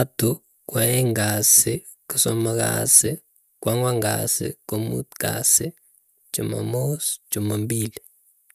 Tatu, kwaeng kasi, kosomok kasii, kwangwan kasi, komuut kasii, chuma mos, chuma mbili.